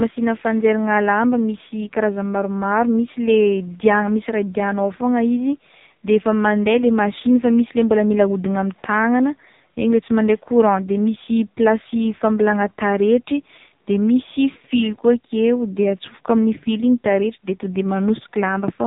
lamasinina fanjairagna lamba misy karazany maromaro misy le diagna, misy raha hidiagnao fogna izy, de efa mande le machine, fa misy le mbôla ahodigna amy tagnagna, regny le tsy mande mande courant de misy place fambilagna taretry, de misy fily koa akeo de atsofoko aminy fily igny taretra de ton'de manosiky lamba foa